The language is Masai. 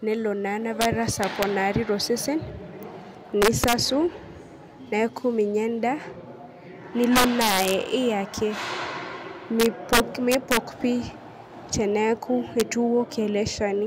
nelo naa ena virus aponari to tosesen nisasu neaku minya endaa nilo naa ae niye ake mipok teitu iwok eleshani